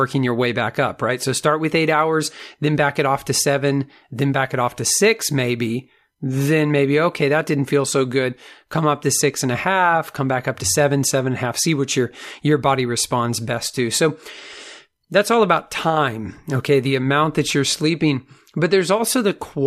working your way back up, right? So start with eight hours, then back it off to seven seven, then back it off to six, maybe, then maybe, okay, that didn't feel so good. Come up to six and a half, come back up to seven, seven and a half. See what your, your body responds best to. So that's all about time, okay? The amount that you're sleeping, but there's also the